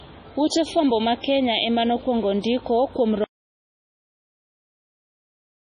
Ute fwambo ma Kenya emanokwongo ndikoo kuom